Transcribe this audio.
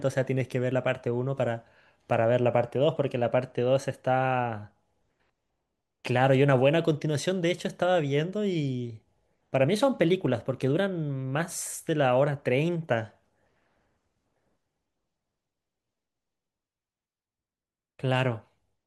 o sea, tienes que ver la parte uno para, para ver la parte 2, porque la parte 2 está, claro, y una buena continuación, de hecho estaba viendo y para mí son películas, porque duran más de la hora 30. claro.